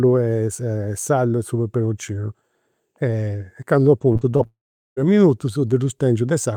s'allu e su peperoncinu. E candu apuntu, dopu minutus ndi ddus tengiu de s'acua